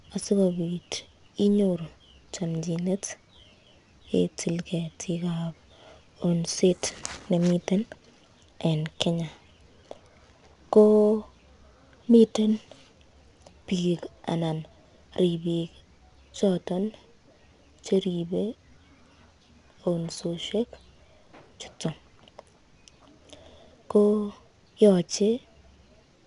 asikobit inyoru chomchinet itil ketik ab osnet nemiten en Kenya. Ko miten biik anan ribik choton che ripe osnoshek chuton ko yoche